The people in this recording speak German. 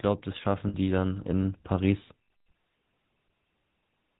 glaube, das schaffen die dann in Paris.